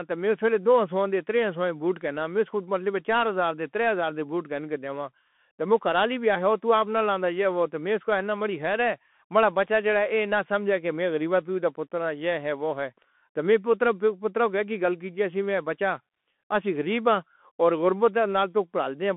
میں دو ہزار اور تین ہزار بھوت کہنا میں اُسکو مطلب چار ہزار۔ تیرے ہزار دیبو کہنا کے دیوا۔ تو میں کراالی بھی آیا تو آپ نے لانڈا یے وو تو میں اُسکو نہ مری ہرے ہمارا بچہ جو ہے۔ نہ سمجھا کے میں غریبی کا پُتر یے ہے وو ہے۔ تو میں پُتر۔ پُتر کیا کی گَلّ کی جے ہے بچہ اصلی غریب اور غریباں کے نال تو پڑال دئے